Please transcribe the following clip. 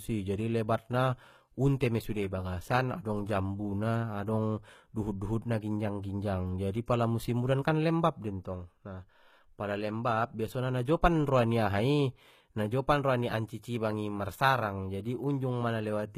si jadi lebatna unte me sude di bagasan adong jambuna adong duhut na ginjang ginjang jadi pala musim udan kan lembab mentong na pala lembab biasona na jopan ro ni aha i na jopan roa ni ancicibang i marsarang jadi unjung ma nalewati